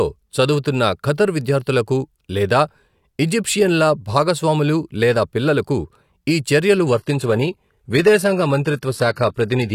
చదువుతున్న ఖతార్ విద్యార్థులకు లేదా ఈజిప్షియన్ల భాగస్వాములు లేదా పిల్లలకు ఈ చర్యలు వర్తించవని విదేశాంగ మంత్రిత్వ శాఖ ప్రతినిధి